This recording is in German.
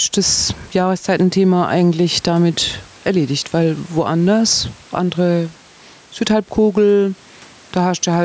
ist das Jahreszeitenthema eigentlich damit erledigt, weil woanders, andere Südhalbkugel, da hast du